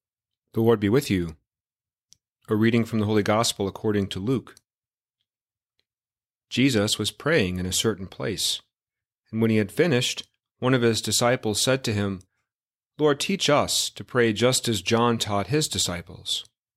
The Lord be with you. A reading from the Holy Gospel according to Luke. Jesus was praying in a certain place, and when he had finished, one of his disciples said to him, Lord, teach us to pray just as John taught his disciples.